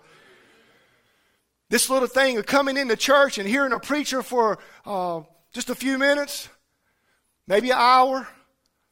This little thing of coming into church and hearing a preacher for uh, just a few minutes, maybe an hour,